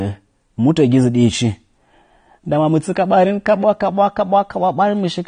Mu ta gi zɨɗɨchi? Ndama mɨ tsɨka ɓarin, ɓarin mɨ shi